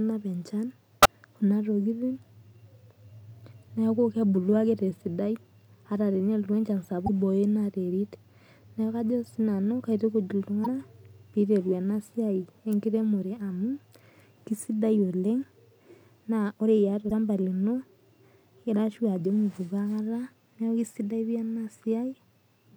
enchan kuna tokitin neaku kebulu ake tesidai ata tenelotu enchan sapuk neaku kajoki ltunganak pilepie enasia enkiremore amu kesidai oleng amu ore iata olchamba lino mipukoo akata netumoki